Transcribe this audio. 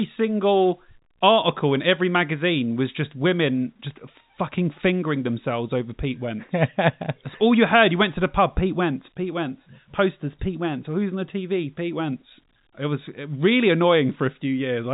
single article in every magazine was just women just fucking fingering themselves over Pete Wentz. That's all you heard. You went to the pub, Pete Wentz, Pete Wentz, posters, Pete Wentz. Or who's on the TV? Pete Wentz. It was really annoying for a few years. I